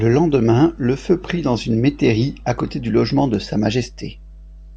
Le lendemain le feu prit dans une métairie à côté du logement de Sa Majesté.